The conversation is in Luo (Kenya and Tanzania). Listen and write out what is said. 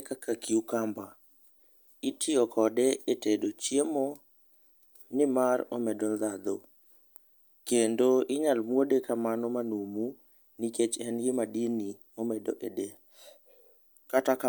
kaka cucumber, itiyo kode e tedo chiemo ni mar omedo dhandho. Kendo inyal muode kamano ma numu nikech en gi madini ma omedo e del. Kata